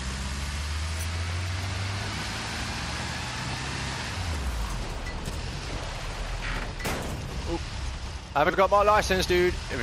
I have got my license, dude. you